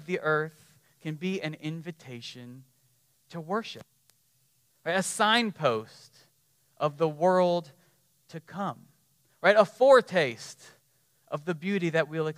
the earth can be an invitation to worship, right? a signpost of the world to come, right? A foretaste of the beauty that we'll